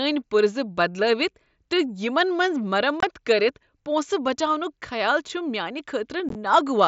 پرٲنۍ پرزٕ بدلٲوتھ تہٕ یمن ہنٛز مرمت کٔرتھ پونٛسہٕ بچاونک خیال چھ میانہ خٲطرٕ ناگوار۔